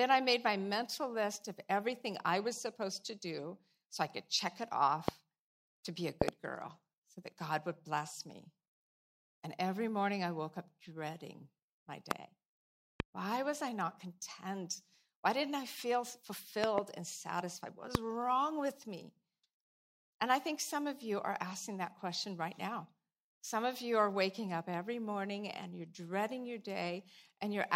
then I made my mental list of everything I was supposed to do so I could check it off to be a good girl so that God would bless me. And every morning I woke up dreading my day. Why was I not content? Why didn't I feel fulfilled and satisfied? What was wrong with me? And I think some of you are asking that question right now. Some of you are waking up every morning and you're dreading your day and you're